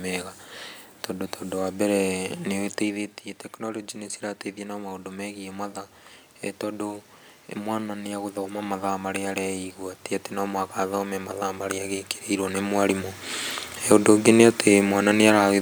mega. Tondũ ta wa mbere nĩ ũgĩteithĩtie, tekinoronjĩ nĩ cirateithia na maũndũ megiĩ mathaa tondũ mwana nĩ egũthoma mathaa marĩa areigua; ti atĩ no mũhaka athome mathaa marĩa agĩkĩrĩirwo nĩ mwarimũ. Ũndũ ũngĩ nĩ atĩ mwana nĩ aragĩthoma